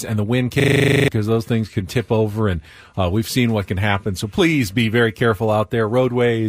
and the wind kicks because those things can tip over and uh, we've seen what can happen. So please be very careful out there, roadways,